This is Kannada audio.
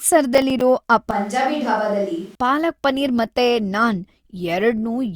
ಅಮೃತ್‌ಸರದಲ್ಲಿರೋ ಆ ಪಂಜಾಬಿ ಢಾಬಾದಲ್ಲಿ ಪಾಲಕ್ ಪನೀರ್ ಮತ್ತೆ ನಾನ್ ಎರಡ್ನೂ